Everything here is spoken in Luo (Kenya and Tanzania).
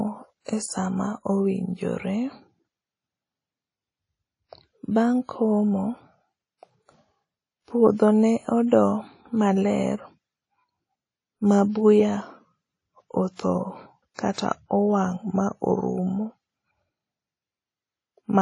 e sa ma owinjore. Bang' komo, puodho ne odo maler, ma buya otho, kata owang' ma orumo, ma